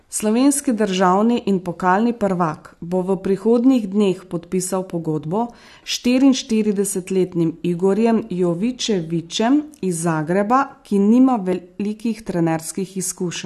Slovenski državni in pokalni prvak bo v prihodnjih dneh podpisal pogodbo s štiriinštiridesetletnim Igorjem Jovičevićem iz Zagreba, ki nima velikih trenerskih izkušenj.